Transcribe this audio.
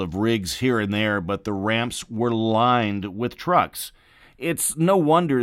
of rigs here and there, but the ramps were lined with trucks. It's no wonder